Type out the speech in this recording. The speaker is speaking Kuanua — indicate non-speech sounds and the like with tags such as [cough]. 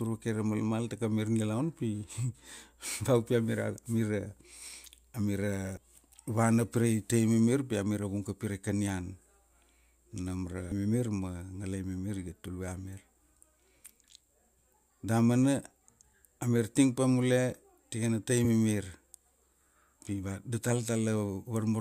vake ra malmal ta kamamir nilaun pi, [noise] ba upi amira, amira vana pirai tai mamir pi amira vung kapi raika nian. Nam ra, mamir ma ngalai mamir iga tulue amir. Damana, amir ting pa mule tikana tai mimir. Pi ba datal tala varmororoi